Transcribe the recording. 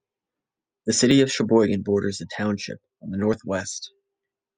The city of Cheboygan borders the township on the northwest.